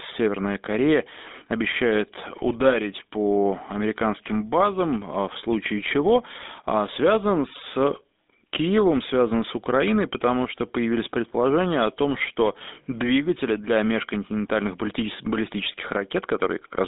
Северная Корея обещает ударить по американским базам, а, в случае чего, а, связан с Киевом, связан с Украиной, потому что появились предположения о том, что двигатели для межконтинентальных баллистических ракет, которые как раз